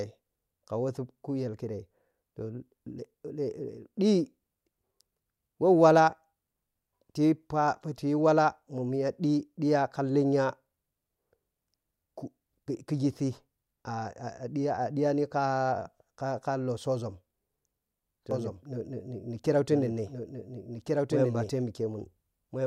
kawusi kujel oh le-le-le ɗhi wo walla ti phati walla mo miya ɗhi ɗhiya a ɗhiyanikaka lotsooȝun toh nini ni khero ni nennei ma yamba temikyeman,